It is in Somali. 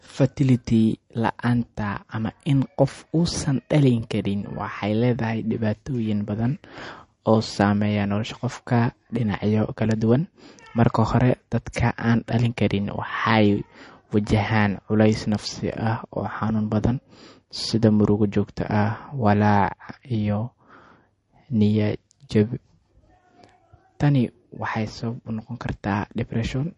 Fertility laanta ama in qof uu San dalin Karin waxey leedhahy dibaatoyiin badhan oo saameya nolosha qofka dinacya kaladuna. Marka hore dadka aan dalin Karin waxey wajahaan culey nafasi ah oo xanuun badhan sidha murugo joogto ah walaac iyo niyad jab . Tani waxey sawab unoqonkarta depression